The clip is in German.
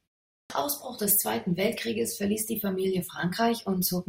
Nach Ausbruch des Zweiten Weltkrieges verliess die Familie Frankreich und zog